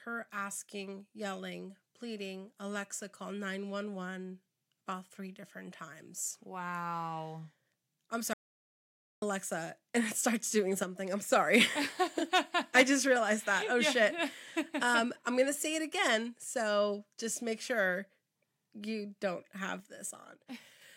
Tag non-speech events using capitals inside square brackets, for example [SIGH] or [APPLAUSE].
her asking, yelling, pleading, Alexa, call 911 about three different times. Wow. I'm sorry. Alexa and it starts doing something, I'm sorry. [LAUGHS] I just realized that. Oh, yeah. shit. Um, I'm going to say it again. So just make sure you don't have this on.